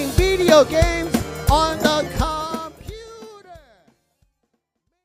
games on the computer,